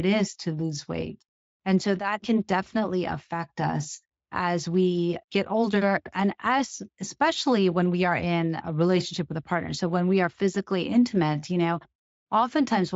is to lose weight. And so that can definitely affect us as we get older and as especially when we are in a relationship with a partner. So when we are physically intimate, you know, oftentimes